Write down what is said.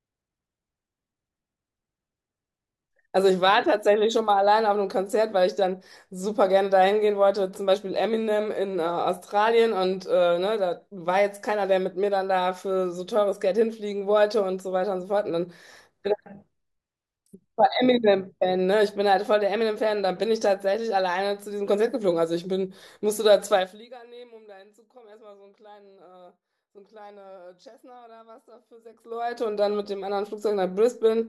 Also ich war tatsächlich schon mal alleine auf einem Konzert, weil ich dann super gerne dahin gehen wollte, zum Beispiel Eminem in äh, Australien und äh, ne, da war jetzt keiner, der mit mir dann da für so teures Geld hinfliegen wollte und so weiter und so fort. Und dann voll Eminem-Fan, ne? Ich bin halt voll der Eminem-Fan. Dann bin ich tatsächlich alleine zu diesem Konzert geflogen. Also ich bin, musste da zwei Flieger nehmen, um da hinzukommen. Erstmal so einen kleinen, äh, so einen kleinen Cessna oder was da für sechs Leute und dann mit dem anderen Flugzeug nach Brisbane.